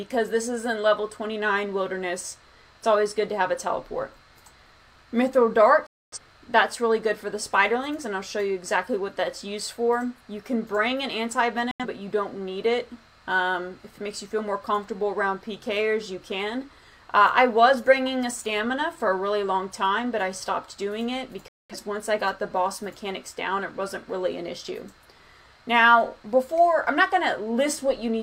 because this is in level 29 wilderness, it's always good to have a teleport. Mithril Darts, that's really good for the spiderlings, and I'll show you exactly what that's used for. You can bring an anti-venom, but you don't need it. Um, if it makes you feel more comfortable around PKers, you can. Uh, I was bringing a stamina for a really long time, but I stopped doing it because once I got the boss mechanics down, it wasn't really an issue. Now, before, I'm not going to list what you need